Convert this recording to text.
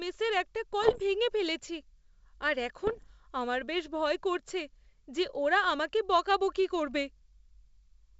মেসের একটা কল ভেঙে ফেলেছি আর এখন আমার বেশ ভয় করছে যে ওরা আমাকে বকাবকি করবে।